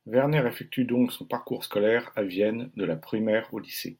Werner effectue donc son parcours scolaire à Vienne de la primaire au lycée.